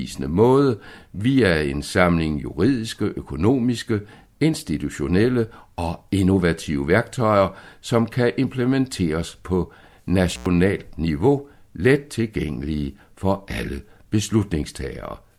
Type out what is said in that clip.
måde via en samling juridiske, økonomiske, institutionelle og innovative værktøjer, som kan implementeres på nationalt niveau let tilgængelige for alle beslutningstagere.